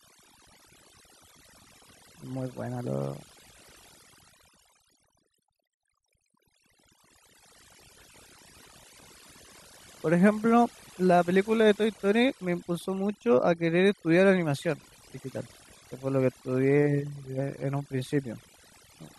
Es muy buena. Lo... Por ejemplo, la película de Toy Story me impulsó mucho a querer estudiar animación digital, que fue lo que estudié eh, en un principio. ¿no?